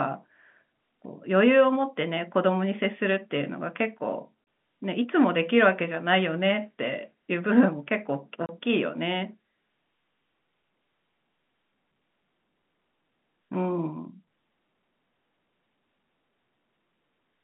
ら、こう余裕を持ってね、子供に接するっていうのが結構、ね、いつもできるわけじゃないよねっていう部分も結構大きいよね。うん。